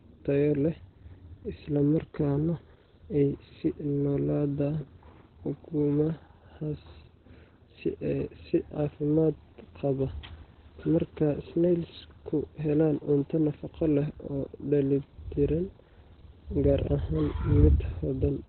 tayo leh, islamarkaana ay sii noolaadaan ukumahaas si caafimaad qaba. Marka snails-ku helaan cunto nafaqo leh oo dheellitiran, gaar ahaan mid hodan